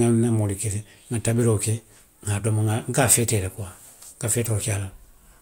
nna moolu kili, nŋa tabiroo ke nŋa domo, nka a feetee kuwa, nka feetoo le ke a la.